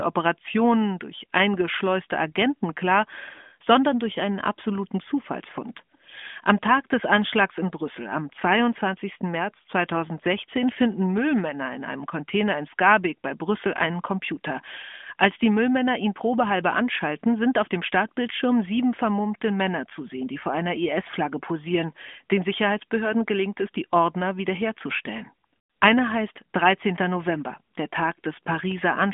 Operationen, durch eingeschleuste Agenten klar, sondern durch einen absoluten Zufallsfund. Am Tag des Anschlags in Brüssel, am 22. März 2016, finden Müllmänner in einem Container in Skabek bei Brüssel einen Computer. Als die Müllmänner ihn probehalber anschalten, sind auf dem Startbildschirm sieben vermummte Männer zu sehen, die vor einer IS-Flagge posieren. Den Sicherheitsbehörden gelingt es, die Ordner wiederherzustellen. Einer heißt 13. November, der Tag des Pariser